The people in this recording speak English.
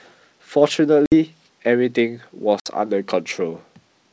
fortunately everything was under control